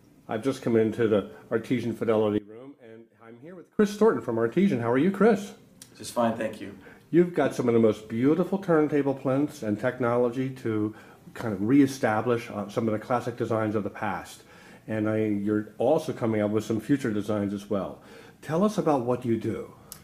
I've just come into the Artisan Fidelity Room, and I'm here with Chris Thornton from Artisan. How are you, Chris? Just fine, thank you. You've got some of the most beautiful turntable plinths and technology to kind of reestablish uh, some of the classic designs of the past. And I, you're also coming up with some future designs as well. Tell us about what you do.